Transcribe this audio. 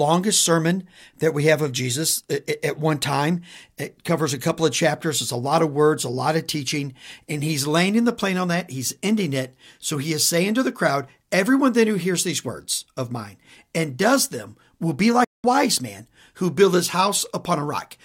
longest sermon that we have of Jesus at, at one time. It covers a couple of chapters. It's a lot of words, a lot of teaching, and he's laying in the plane on that. He's ending it. So he is saying to the crowd, Everyone then who hears these words of mine and does them will be like wise man who built his house upon a rock.